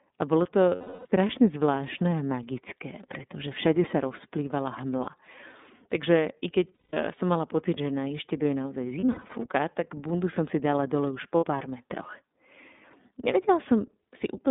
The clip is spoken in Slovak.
A bolo to strašne zvláštne a magické, pretože všade sa rozplývala hmla. Takže i keď som mala pocit, že na Ještedu je naozaj zima a fúka, tak bundu som si dala dole už po pár metroch. Nevedela som si úplne